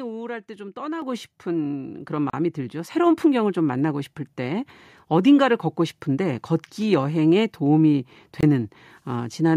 우울할 때 좀 떠나고 싶은 그런 마음이 들죠. 새로운 풍경을 좀 만나고 싶을 때 어딘가를 걷고 싶은데 걷기 여행에 도움이 되는 어, 지난해